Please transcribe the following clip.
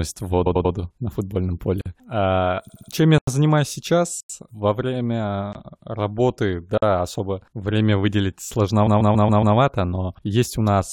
воду на футбольном поле. А чем я занимаюсь сейчас? Во время работы, да, особо время выделить сложновато, но есть у нас